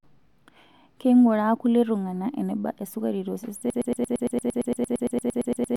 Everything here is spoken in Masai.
Keing'uraa kulie tung'ana eneba esukari tosesen